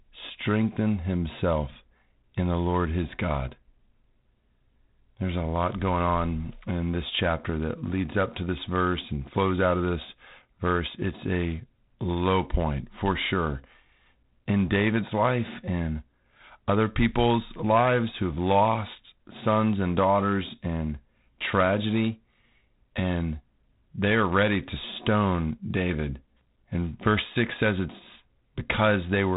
strengthened himself in the Lord his God. There's a lot going on in this chapter that leads up to this verse and flows out of this verse. It's a low point for sure in David's life and other people's lives who've lost sons and daughters in tragedy. And they are ready to stone David. And verse 6 says it's because they were